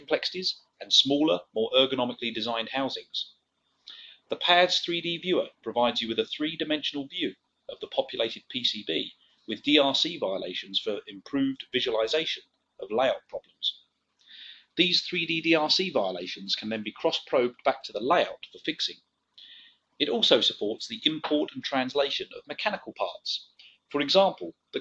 complexities and smaller, more ergonomically designed housings. The PADS 3D viewer provides you with a three-dimensional view of the populated PCB with DRC violations for improved visualization of layout problems. These 3D DRC violations can then be cross-probed back to the layout for fixing it also supports the import and translation of mechanical parts, for example, the